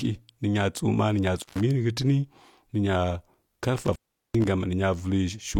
hə nənya tsu ma nənya mini hətini nənya karfasu gam nənya vil shua